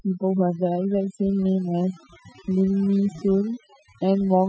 people who have the exact same name as Lim Nee Soon Anne Wong